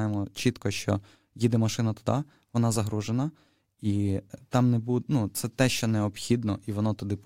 знаємо чітко, що їде машина туди, вона загружена, і там не буде. Ну це те, що необхідно, і воно туди